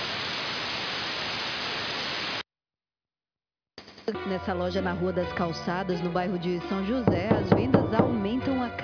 Nessa loja na Rua das Calçadas, no bairro de São José, as vendas aumentam a